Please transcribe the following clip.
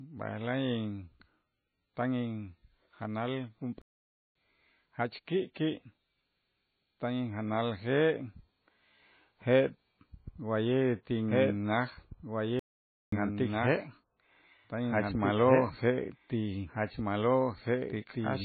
b'aje'laj in tan injanal junp'ee jach ki' ki' tan injanal je' je' wa'ye' tinnaj injantik je' jach ma'lo' je' ti kax,